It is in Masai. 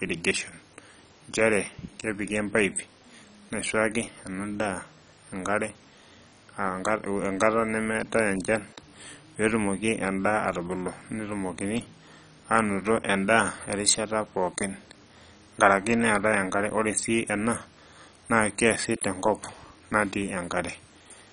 irrigation nchere kepiki empaip naisuaki ena daa enkare uh enkata nemeetae enchan petumoki endaa atubulu netumokini anoto endaa erishata pookin nkaraki neetae enkare ore sii ena naa keesi tenkop natii enkare